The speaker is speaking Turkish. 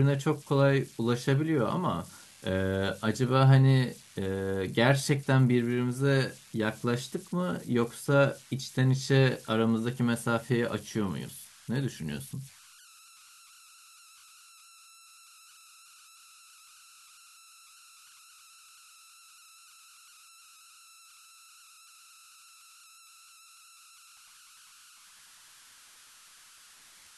birbirine çok kolay ulaşabiliyor ama e, acaba hani e, gerçekten birbirimize yaklaştık mı yoksa içten içe aramızdaki mesafeyi açıyor muyuz? Ne düşünüyorsun?